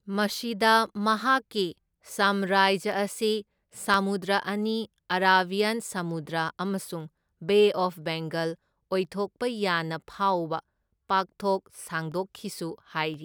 ꯃꯁꯤꯗ ꯃꯍꯥꯛꯀꯤ ꯁꯥꯝꯔꯥꯖ꯭ꯌ ꯑꯁꯤ ꯁꯃꯨꯗ꯭ꯔ ꯑꯅꯤ ꯑꯔꯥꯕꯤꯌꯥꯟ ꯁꯃꯨꯗ꯭ꯔ ꯑꯃꯁꯨꯡ ꯕꯦ ꯑꯣꯐ ꯕꯦꯡꯒꯜ ꯑꯣꯏꯊꯣꯛꯄ ꯌꯥꯅ ꯐꯥꯎꯕ ꯄꯥꯛꯊꯣꯛ ꯁꯥꯡꯗꯣꯛꯈꯤꯁꯨ ꯍꯥꯏꯔꯤ꯫